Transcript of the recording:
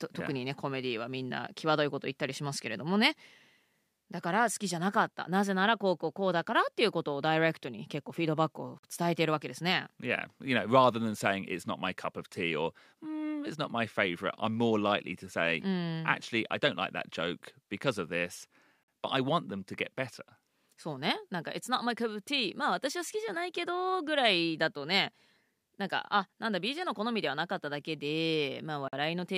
特にねコメディはみんな際どいこと言ったりしますけれどもねだから好きじゃなかったなぜならこうこうこうだからっていうことをダイレクトに結構フィードバックを伝えているわけですね。Yeah, you know, rather than saying it's not my cup of tea or、mm, it's not my favorite, I'm more likely to say、mm. actually I don't like that joke because of this, but I want them to get better. そうね、なんか it's not my cup of tea、まあ私は好きじゃないけどぐらいだとね。なんかあなんだ BJ の好みではなかっただけで、まあ、笑いのテ